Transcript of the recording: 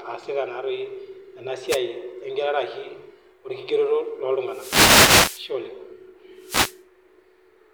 aasita naatoi ena siai engelare ashu olkigeroto looltunganak. Ashe oleng'.